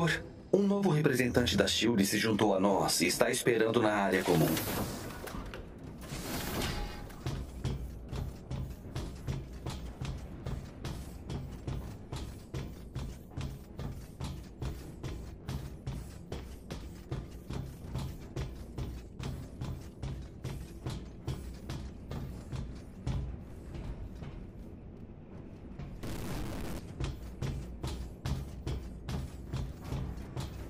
um novo representante da SHIELD se juntou a nós e está esperando na área comum.